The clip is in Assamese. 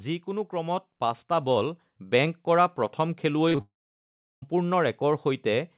যিকোনো ক্ৰমত পাঁচটা বল বেংক কৰা প্ৰথম খেলুৱৈ (সম্পূৰ্ণ ৰেকৰ সৈতে